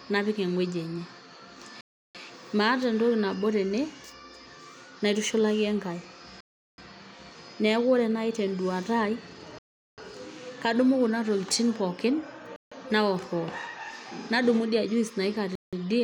napik eng'ueji enye maata entoki nabo tene naitushulaki enkae neku ore nai tenduata ai kadumu kuna tokiting pookin naworriwor nadumu idia juice naika tidie